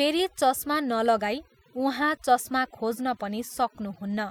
फेरि चस्मा नलगाई उहाँ चस्मा खोज्न पनि सक्नुहुन्न।